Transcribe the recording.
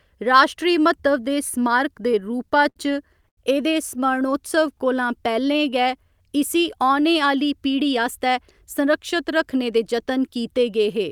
राश्ट्री म्हत्तव दे स्मारक दे रूपा च एह्‌‌‌दे स्मरणोत्सव कोला पैह्‌लें गै, इसी औने आह्‌ली पीढ़ी आस्तै संरक्षत करने दे जतन कीते गे हे।